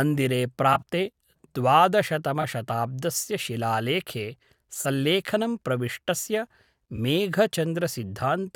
मन्दिरे प्राप्ते द्वादशतमशताब्दस्य शिलालेखे सल्लेखनं प्रविष्टस्य मेघचन्द्रसिद्धान्तदेवस्य